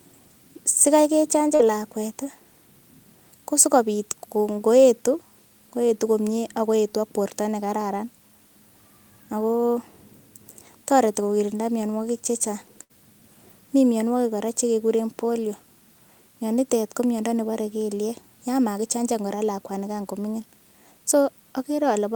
Sikai kechanjan lakwet kosigobit ngoetu, koet komye ak koetu ak borto nekararan ago toreti kogirinda mianwogik che chang. Mi mianwogik kora che keguren Polio mianitet ko miondo nebore kelyek. Yan magichanjan kora lakwanigan koming'in so agere ole bo